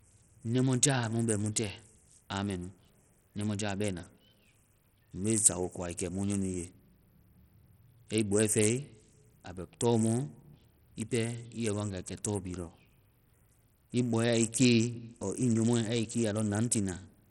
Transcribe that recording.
ndiamɔjaa mu bɛ mu tɛ, aa mɛ nu. Ndiamɔjaa bɛna. Mu be zawii koai kɛ mu nyɔnu ye. Ya ii bɔɛ fɛe a bɛ tɔ muɔ, ii pɛ ii yɛ ii wanga kɛ tɔ bi lɔ. Ii bɔɛ a ii ke ɔɔ ii nyɔmɔɛ aa ii ke, alɔ na ŋ tiina,